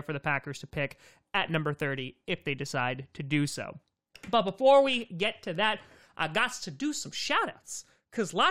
for the Packers to pick at number 30 if they decide to do so. But before we get to that, I got to do some shout outs because lots